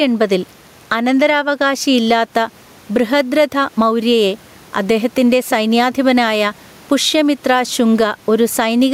നൂറ്റിയെണ്‍പതില്‍ അനന്തരാവകാശി ഇല്ലാത്ത ബൃഹദ്രഥ മൗര്യയെ അദ്ദേഹത്തിന്റെ സൈന്യാധിപനായ പുഷ്യമിത്ര ശുംഗ ഒരു സൈനിക